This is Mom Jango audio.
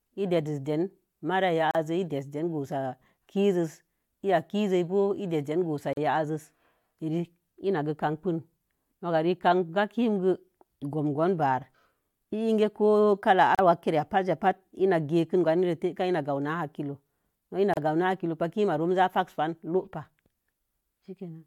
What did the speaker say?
i des den gosa yaazəs na gosa kizoz, uri ya kizoi boo i desden gosa yaazos, iri ina boo kampin, noka riik kampa kim go, gomgon bar, in ge ko wakire ya pazya pat, ina ge ken goniro teka, ina gauna hakilo, not ina gaunaa hakilo pa kimarom ja fax fan loopah shikenan.